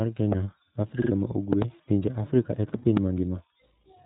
mar Kenya, Afrika ma ugwe, pinje Afrika eka piny mangima.